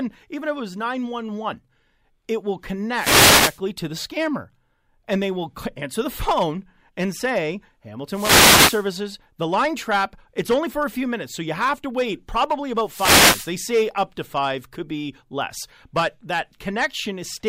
even if it was 911, it will connect directly to the scammer and they will answer the phone and say, Hamilton went with Police Services, the line trap, it's only for a few minutes. So you have to wait probably about five minutes. They say up to five, could be less. But that connection is,